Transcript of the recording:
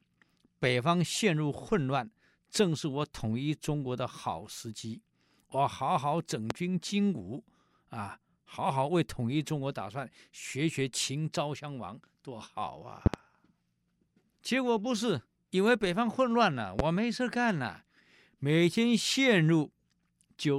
北方陷入混乱，正是我统一中国的好时机。我好好整军筋骨，啊，好好为统一中国打算，学学秦昭襄王多好啊！结果不是，以为北方混乱了，我没事干了，每天陷入酒